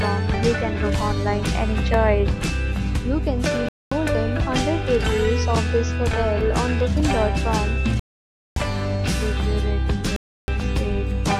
You can book online and enjoy it. You can see more than 100 reviews of this hotel on booking.com.